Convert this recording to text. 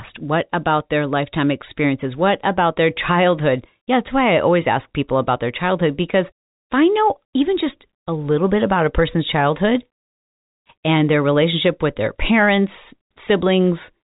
What about their lifetime experiences? What about their childhood? Yeah, that's why I always ask people about their childhood because if I know even just a little bit about a person's childhood and their relationship with their parents, siblings,